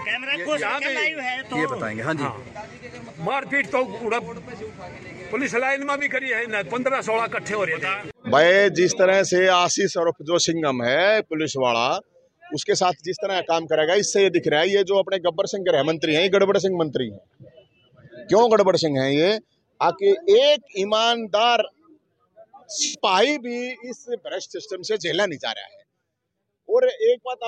Camera को तो- ये बताएंगे हाँ जी हाँ। मारपीट तो पुलिस लाइन में भी करी है पंद्रह सोलह इकट्ठे हो रहे थे भाई जिस तरह से आशीष और जो सिंगम है पुलिस वाला उसके साथ जिस तरह काम करेगा इससे ये दिख रहा है ये जो अपने गब्बर सिंह गृह मंत्री हैं ये गड़बड़ सिंह मंत्री हैं क्यों गड़बड़ सिंह हैं ये आके एक ईमानदार सिपाही भी इस भ्रष्ट सिस्टम से झेला नहीं जा रहा है और एक बात